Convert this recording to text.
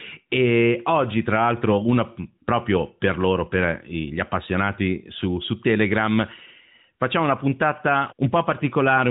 E oggi tra l'altro una proprio per loro, per gli appassionati su, su Telegram, Facciamo una puntata un po' particolare,